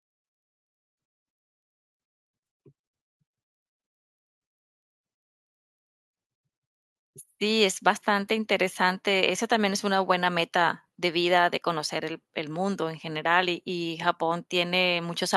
Sí, es bastante interesante. Esa también es una buena meta de vida, de conocer el, el mundo en general. Y, y Japón tiene muchos